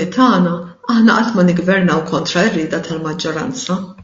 tagħna, aħna qatt ma niggvernaw kontra r-rieda tal-maġġoranza.